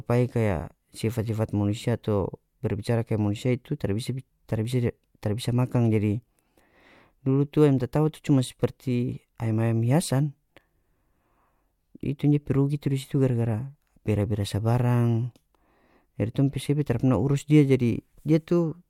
menyerupai kaya sifat sifat manusia atau berbicara kaya manusia itu tara bisa tara bisa tara bisa makan jadi dulu ayam tatawa tu cuma seperti ayam ayam hiasan itu nya pe rugi tu di situ gara-gara bera-bera sabarang jadi tong pe sebe tara perna urus dia jadi dia tu